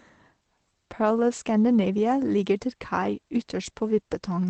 "Pearl of Scandinavia" ligger til kai ytterst på Vippetangen.